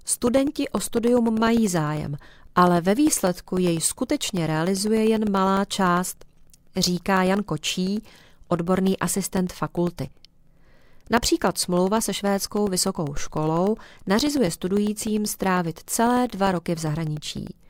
Studenti o studium mají zájem, ale ve výsledku jej skutečně realizuje jen malá část, říká Jan Kočí, odborný asistent fakulty. Například smlouva se švédskou vysokou školou nařizuje studujícím strávit celé dva roky v zahraničí.